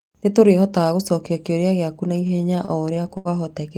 Nĩ tũrĩhotaga gũcokia kĩũria gĩaku na ihenya o ũrĩa kwahoteka.